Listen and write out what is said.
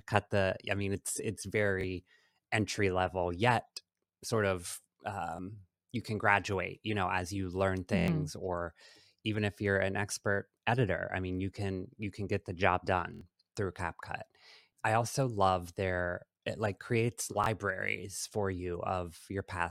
cut the. I mean, it's it's very entry level yet sort of um, you can graduate. You know, as you learn mm-hmm. things, mm-hmm. or even if you're an expert editor, I mean, you can you can get the job done through CapCut. I also love their it like creates libraries for you of your past